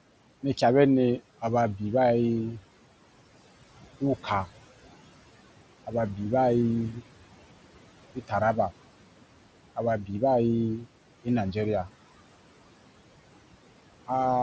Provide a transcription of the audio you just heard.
Ni kya be ni a ba bi ba. U ka, aba bi ba i itaraba, aba bi ba i inigeria, a